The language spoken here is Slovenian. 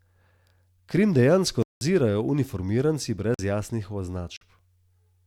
Krim dejansko nadzirajo uniformiranci brez jasnih označb.